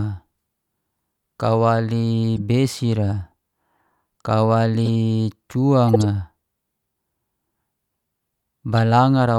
kawali besi ra, kawali cuang a, balanga ra